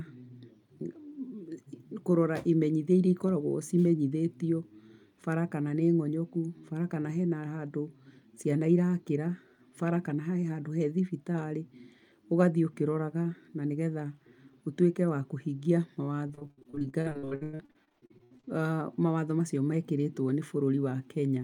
kũrora imenyithia irĩa ikoragwo cimenyithĩtio, bara kana nĩ ng'onyoku, bara kana he na handũ ciana irakĩra, bara kana he na handũ he na thibitarĩ, ũgathiĩ ũkĩroraga na nĩgetha ũtuĩke wa kũhingia watho kũringana na ũrĩa mawatho macio mekĩrĩtwo nĩ bũrũri wa Kenya.